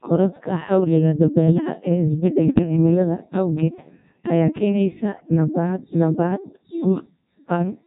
Korodhka xawliga dabaylaha ee isbeddelka cimilada awgeed ayaa keenaysa nabaad-guur ba'an